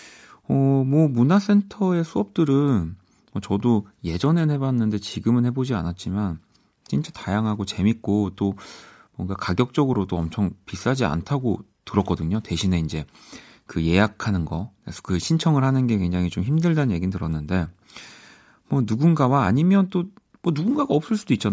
어, 뭐 문화센터의 수업들은 뭐 저도 예전엔 해봤는데 지금은 해보지 않았지만 진짜 다양하고 재밌고 또 뭔가 가격적으로도 엄청 비싸지 않다고 들었거든요. 대신에 이제 그 예약하는 거, 그래서 그 신청을 하는 게 굉장히 좀 힘들다는 얘긴 들었는데 뭐 누군가와 아니면 또 뭐 누군가가 없을 수도